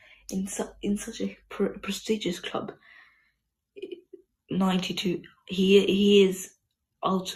In, su in such a pre prestigious club, 92, he, he is